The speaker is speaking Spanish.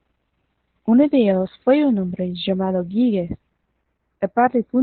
Uno de ellos fue un hombre llamado Giges, el padre